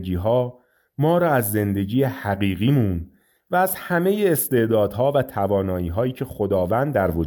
ها ما را از زندگی حقیقیمون و از همه استعدادها و توانایی هایی که خداوند در